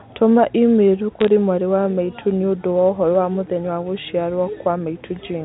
Tũma i-mīrū kũrĩ mwarĩ wa maitũ nĩũndũ wa ũhoro wa mũthenya wa gũciarwo kũ a maitũ Jane